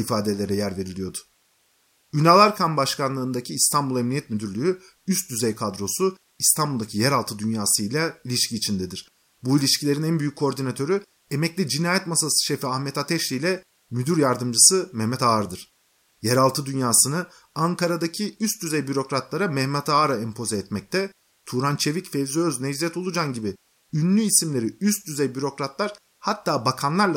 ifadelere yer veriliyordu. Ünal Arkan başkanlığındaki İstanbul Emniyet Müdürlüğü üst düzey kadrosu İstanbul'daki yeraltı dünyası ile ilişki içindedir. Bu ilişkilerin en büyük koordinatörü emekli cinayet masası şefi Ahmet Ateşli ile müdür yardımcısı Mehmet Ağar'dır. Yeraltı dünyasını Ankara'daki üst düzey bürokratlara Mehmet Ağar'a empoze etmekte, Turan Çevik, Fevzi Öz, Necdet Ulucan gibi ünlü isimleri üst düzey bürokratlar hatta bakanlarla